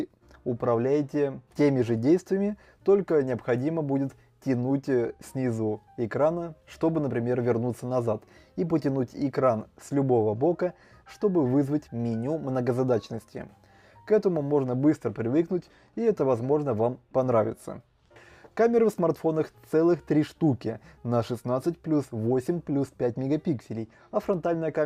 управляете теми же действиями, только необходимо будет тянуть э, снизу экрана, чтобы, например, вернуться назад, и потянуть экран с любого бока, чтобы вызвать меню многозадачности. К этому можно быстро привыкнуть, и это, возможно, вам понравится. Камеры в смартфонах целых три штуки на 16 плюс 8 плюс 5 мегапикселей, а фронтальная